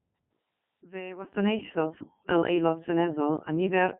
Fe wasanaethodd fel Aelod Seneddol a nifer